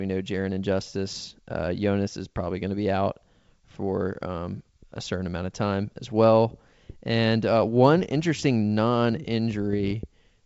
we know, Jaren and Justise, uh, Jonas is probably going to be out for um, a certain amount of time as well. And uh, one interesting non injury